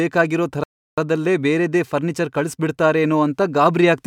ಬೇಕಾಗಿರೋ ಥರದ್ದಲ್ದೇ ಬೇರೆದೇ ಫರ್ನೀಚರ್ ಕಳ್ಸ್ಬಿಡ್ತಾರೇನೋ ಅಂತ ಗಾಬ್ರಿ